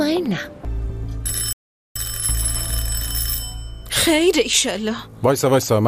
مطمئنم خیر ایشالله وایسا وایسا